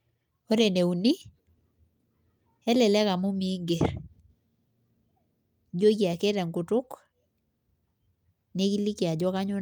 ore ene uni kelelek amu mingerr ijoki ake tenkutuk nikiliki ajoki kainyio